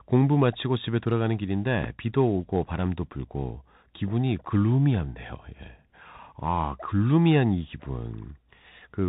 공부 마치고 집에 돌아가는 길인데, 비도 오고 바람도 불고, 기분이 글루미한데요. 예. 아, 글루미한 이 기분. 그